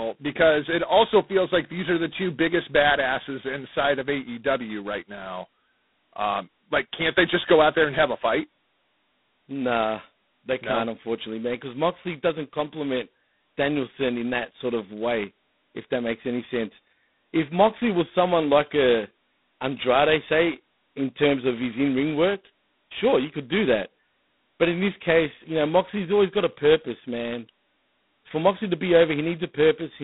because it also feels like these are the two biggest badasses inside of AEW right now um like can't they just go out there and have a fight nah they can't no. unfortunately man because Moxley doesn't compliment Danielson in that sort of way if that makes any sense if Moxley was someone like a Andrade say in terms of his in-ring work sure you could do that but in this case, you know, Moxley's always got a purpose, man for Moxley to be over, he needs a purpose. He